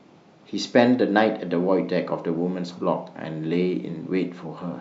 he spent the night at the void deck of the woman's block and lay in wait for her